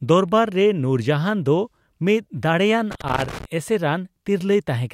ᱫᱚᱨᱵᱟᱨ ᱨᱮ ᱱᱩᱨᱡᱟᱦᱟᱱ ᱫᱚ ᱢᱤᱫ ᱫᱟᱲᱮᱭᱟᱱ ᱟᱨ ᱮᱥᱮᱨᱟᱱ ᱛᱤᱨᱞᱟᱹᱭ ᱛᱟᱦᱮᱸᱠᱟᱱᱟ